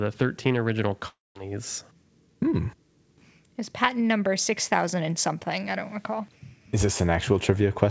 the thirteen original colonies. Hmm. patent number six thousand and something. I don't recall. Is this an actual trivia